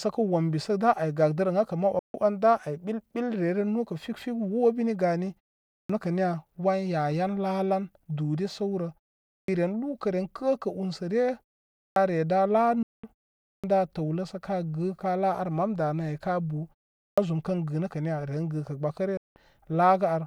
sə kə wombi sə da ay gakdarannə kə ma wəkuwən da ay ɓil ɓil reren nukə fil fil reren nukə wobini gani nəkə niya wan ya yan la lan duri səwrə ren lukə ren kəkə lemsəre dare da la nur da təwnə sə ka gə ka la ar mam da nə ay ka bu ama zum kən gə nəkə niya ren gəkə gbəkəre lagə ar